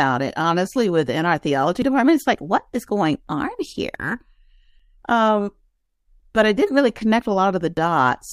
about it honestly within our theology department. It's like, what is going on here? Um, but I didn't really connect a lot of the dots